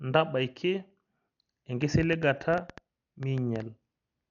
Ntabaiki engisiligata minyal.